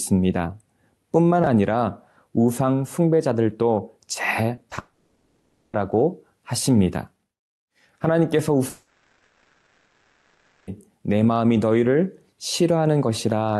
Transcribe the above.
있습니다. 뿐만 아니라 우상 숭배자들도 다 제거하겠다라고 하십니다. 하나님께서 우상 내 마음이 너희를 싫어하는 것이라